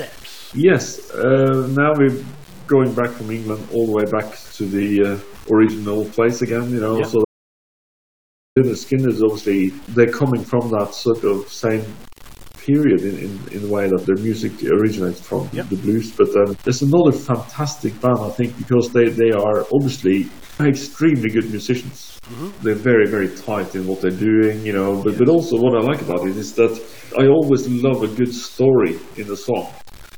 steps. Yes. Uh, now we're going back from England all the way back to the uh, original place again, you know, yeah. so Lynyrd Skynyrd is obviously, they're coming from that sort of same period in, in, in the way that their music originates from the blues. But then it's another fantastic band, I think, because they, they are obviously extremely good musicians. Mm-hmm. They're very, very tight in what they're doing, you know. But yes. but also what I like about it is that I always love a good story in a song.